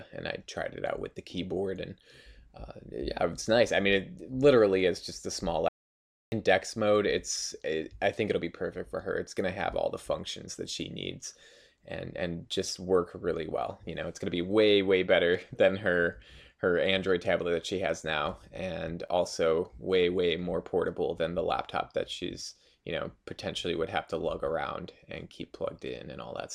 And I tried it out with the keyboard and uh, yeah, it's nice. I mean, it literally is just a small in DeX mode, it's. It, I think it'll be perfect for her. It's going to have all the functions that she needs, and and just work really well. You know, it's going to be way way better than her her Android tablet that she has now, and also way way more portable than the laptop that she's you know, potentially would have to lug around and keep plugged in and all that